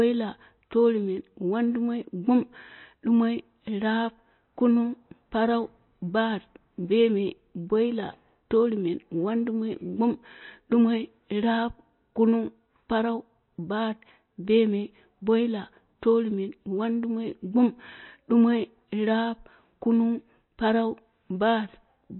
boila torumen, wandumoi, gum. Dumoi, rap, kunung, parau, bat, bemei, boila torumen, wandumoi, gum. Dumoi, rap, kunung, parau, bat, bemei, boila torumen, wandumoi, gum. Dumoi, rap, kunung, parau, bat,